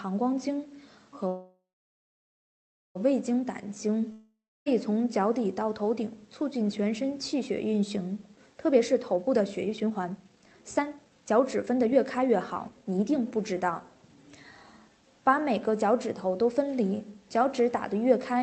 膀胱经和胃经、胆经，以从脚底到头顶，促进全身气血运行，特别是头部的血液循环。三，脚趾分得越开越好，你一定不知道。把每个脚趾头都分离，脚趾打得越开，